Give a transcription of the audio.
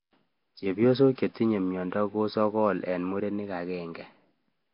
Chepyosok chetindoi miondo ko sokol eng muren akenge